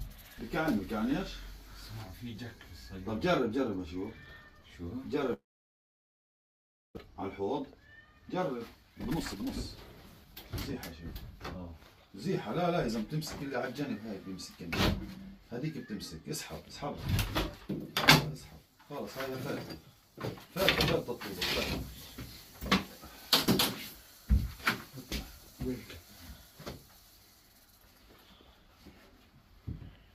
عندك مكان ايش؟ اسمع في جك بالصيد طب جرب جرب اشوف شو؟ جرب على الحوض جرب بالنص بالنص زيحه شوف اه زيحه لا لا اذا بتمسك اللي على الجنب هاي بيمسك هذيك بتمسك اسحب اسحبها اسحب خلص هاي فاتت فاتت فاتت الطوبه فاتت